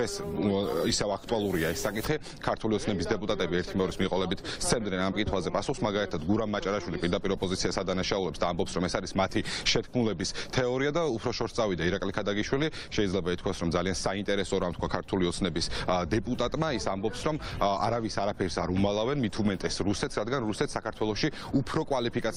დღეს ისევ აქტუალურია ეს საკითხი ქართული ოცნების დეპუტატები ერთიმეორის მიყოლებით სცემდნენ ამ კითხვაზე პასუხს მაგალითად გურამ მაჭარაშვილი პირდაპირ ოპოზიციას ადანაშაულებს და ამბობს რომ ეს არის მათი შეთქმულების თეორია და უფრო შორს წავიდა ირაკლი ხადაგიშვილი შეიძლება ითქვას რომ ძალიან საინტერესო რამ თქვა ქართული ოცნების დეპუტატმა ის ამბობს რომ არავის არაფერს არ უმალავენ მით უმეტეს რუსეთს რადგან რუსეთს საქართველოსში უფრო კვალიფიკაციური